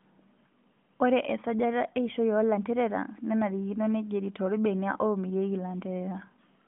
Ore esajata eishioi oolanterera nenarikino neigeri toorbenia oomirieki lanterera.